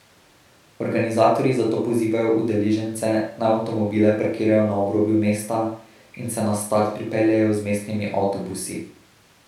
Organizatorji zato pozivajo udeležence, naj avtomobile parkirajo na obrobju mesta in se na start pripeljejo z mestnimi avtobusi.